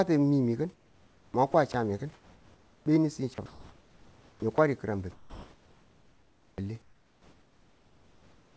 ti mim kin mwa kwa cham kin be ni si chabtu ni kwadu ki̱ran batile